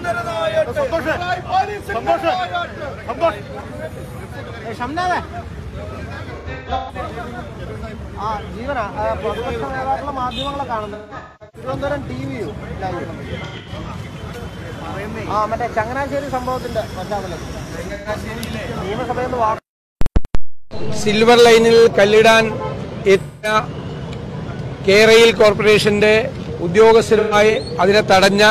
സന്തോഷം ഹലോ ആ ജീവന പ്രതിപക്ഷ നേതാക്കളെ മാധ്യമങ്ങളെ കാണുന്നത് തിരുവനന്തപുരം ടി വിയു ആ മറ്റേ ചങ്ങനാശ്ശേരി സംഭവത്തിന്റെ പശ്ചാത്തലത്തിൽ നിയമസഭയിൽ നിന്ന് സിൽവർ ലൈനിൽ കല്ലിടാൻ എത്തിയ കേരയിൽ കോർപ്പറേഷന്റെ ഉദ്യോഗസ്ഥരുമായി അതിനെ തടഞ്ഞ